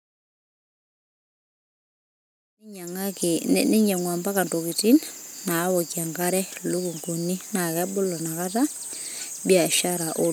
ilunguni tenemoui, ninyiangaki ninyiangu ambaka ntokitin naokie enkare na kebolo nakata biashara